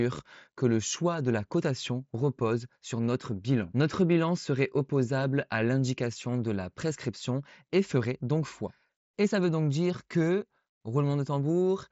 que le choix de la cotation repose sur notre bilan. Notre bilan serait opposable à l'indication de la prescription et ferait donc foi. Et ça veut donc dire que, roulement de tambour,